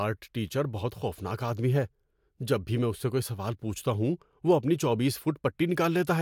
Art teacher بہت خوفناک آدمی ہے۔ جب بھی میں اس سے کوئی سوال پوچھتا ہوں، وہ اپنی چوبی فٹ پٹی نکال لیتا